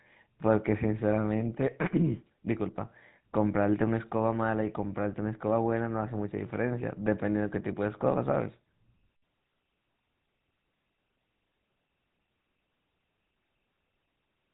porque sinceramente, disculpa, comprarte una escoba mala y comprarte una escoba buena no hace mucha diferencia, dependiendo de qué tipo de escoba, ¿sabes?